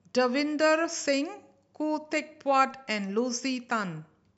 Davinder Singh Khoo Teck Puat and Lucy Tan